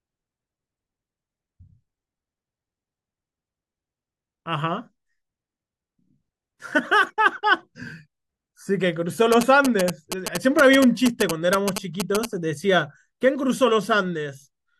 ajá. Sí, que cruzó los Andes. Eh, Siempre había un chiste cuando éramos chiquitos, decía, ¿quién cruzó los Andes?